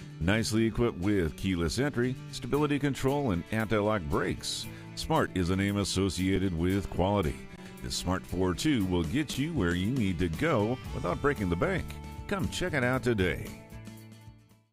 Nicely equipped with keyless entry, stability control, and anti-lock brakes. Smart is a name associated with quality. This Smart Fortwo will get you where you need to go without breaking the bank. Come check it out today.